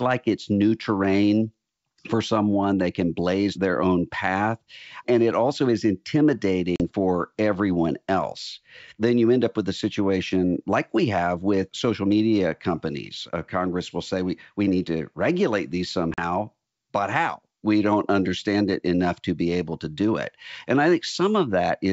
like it's new terrain for someone. They can blaze their own path. And it also is intimidating for everyone else. Then you end up with a situation like we have with social media companies. Uh, Congress will say we, we need to regulate these somehow, but how? we don't understand it enough to be able to do it. And I think some of that